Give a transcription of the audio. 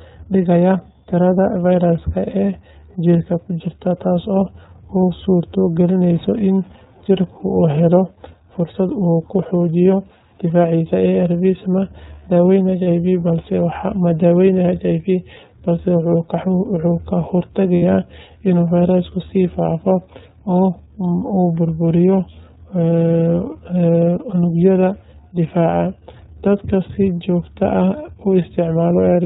dhigaya tirada fayraska ee jirka ku jirta taasoo u suurto gelinaysa in jirka uu helo fursad uu ku xoojiyo difaaciisa. ARVs ma daweeyaan HIV balse waxay ka hortagaan inuu fayrasku sii faafo oo burburiyo unugyada difaaca. Dadka si joogto ah u isticmaala